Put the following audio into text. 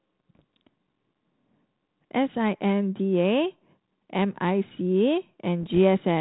S I N D A M I C E and G S